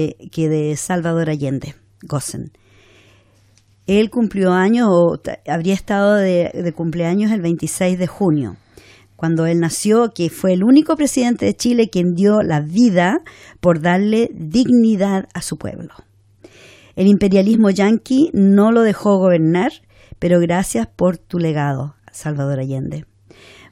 que de Salvador Allende, Gossen. Él cumplió años, o habría estado de, de cumpleaños el 26 de junio cuando él nació, que fue el único presidente de Chile quien dio la vida por darle dignidad a su pueblo. El imperialismo yanqui no lo dejó gobernar, pero gracias por tu legado, Salvador Allende.